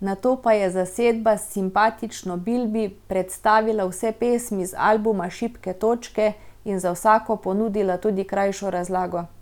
Nato pa je zasedba s simpatično Bilbi predstavila vse pesmi z albuma Šibke točke in za vsako ponudila tudi krajšo razlago.